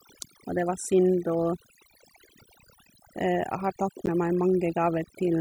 Og det var synd, og jeg har tatt med meg mange gaver til